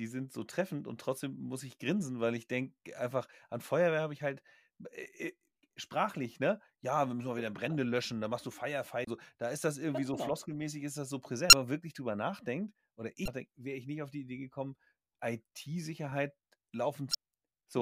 sind so treffend und trotzdem muss ich grinsen, weil ich denke, einfach an Feuerwehr habe ich halt äh, äh, sprachlich, ne? Ja, wir müssen mal wieder Brände löschen, da machst du Firefighting so. Da ist das irgendwie so genau. floskelmäßig, ist das so präsent. wenn man wirklich drüber nachdenkt, oder ich nachdenke, wäre ich nicht auf die Idee gekommen, IT-Sicherheit laufend So,